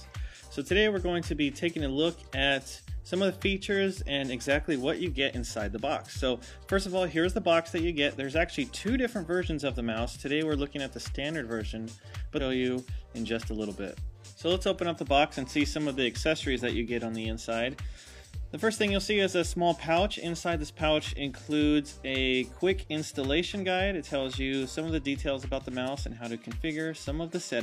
So today we're going to be taking a look at some of the features and exactly what you get inside the box. So first of all, here's the box that you get. There's actually two different versions of the mouse. Today we're looking at the standard version, but show you in just a little bit. So let's open up the box and see some of the accessories that you get on the inside. The first thing you'll see is a small pouch. Inside this pouch includes a quick installation guide. It tells you some of the details about the mouse and how to configure some of the